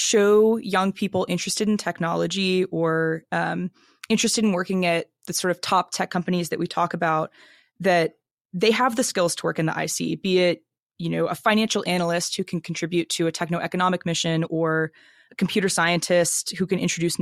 show young people interested in technology or um, interested in working at the sort of top tech companies that we talk about that they have the skills to work in the IC, be it you know a financial analyst who can contribute to a techno-economic mission or a computer scientist who can introduce